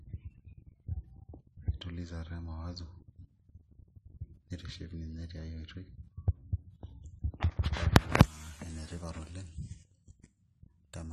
enkitulizata emawazo nitiship ninye tiai oitoi entoki ina naa enetipat oleng'